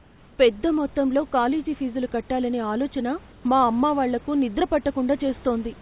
పెద్ద మొత్తంలో కాలేజీ ఫీజులు కట్టాలనే ఆలోచన మా అమ్మావాళ్ళకు నిద్రపట్టకుండా చేస్తోంది.